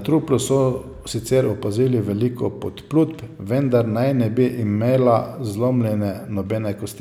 truplu so sicer opazili veliko podplutb, vendar naj ne bi imela zlomljene nobene kosti.